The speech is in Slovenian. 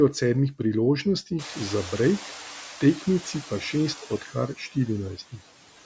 od sedmih priložnosti za brejk, tekmici pa šest od kar štirinajstih.